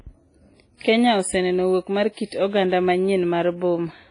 Kenya oseneno wuok mar kit oganda manyien mar boma